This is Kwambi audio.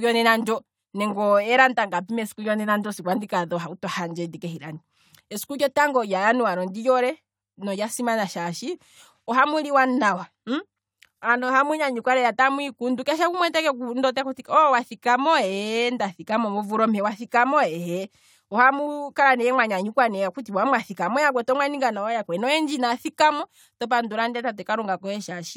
lyonena ndjo, nenge eelanda ngapi mesiku lyonena ndo sigo andika kaadha ohauto handje ndike hi lande, esiku lyotango lya januali ondili hole nolya simana shaashi ohamu liwa nawa, aantu ohamu nyanyukwa lela tamu ikundu, keshe gumwe teku kundu otati ike, ee wathikamo? Ee ndathikamo momvula ompe, ee wathikamo? Eeye, ohamu kala ne mwanyanyukwa nawa akutiwa mwathikamo. yakwetu omwaninga nawa, yakweni oyendji inaa thikamo, oto pandula ne tate kalunga